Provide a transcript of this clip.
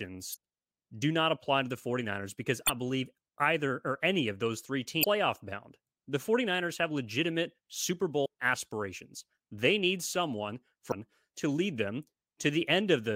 do not apply to the 49ers because not believe either or any of those three teams playoff bound. The 49ers have legitimate Super Bowl aspirations. They need someone one to lead them to the end of the